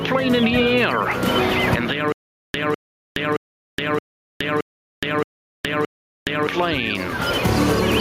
plane in the air! And there plane.